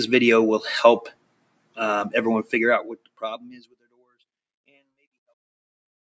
video will help um, everyone figure out what the problem is with their doors and maybe help uh, some